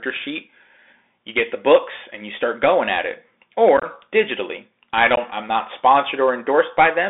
sheet, you get the books, and you start going at it. Or digitally. I don't I'm not sponsored or endorsed by them,